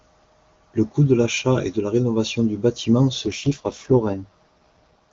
Le coût de l'achat et de la rénovation du bâtiment se chiffre à florins.